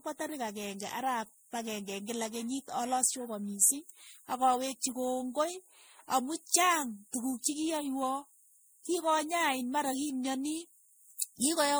pa tarik akeng'e arap akeng'e eng' kila kenyiit aloos cheopa mising ak awekchi kongoi amu chaang tukuuk chikiyaywo, kikonyaiin mara kimyaani, kikoyauun